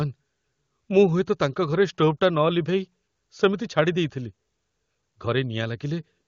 ମୁଁ ହୁଏତ ତାଙ୍କ ଘରେ ଷ୍ଟୋଭ୍‌ଟା ନଲିଭେଇ ସେମିତି ଛାଡ଼ି ଦେଇଥିଲି । ଘରେ ନିଆଁ ଲାଗିଲେ